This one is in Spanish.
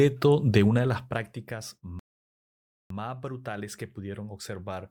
de una de las prácticas más brutales que pudieron observar